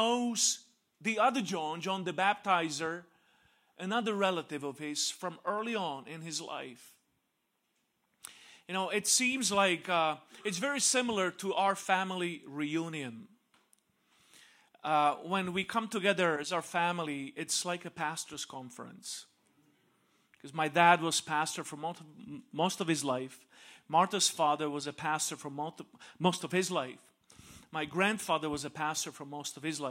knows the other John, John the Baptizer, another relative of his from early on in his life. You know, it seems like uh, it's very similar to our family reunion. Uh, when we come together as our family, it's like a pastor's conference. Because my dad was pastor for most of his life. Martha's father was a pastor for most of his life. My grandfather was a pastor for most of his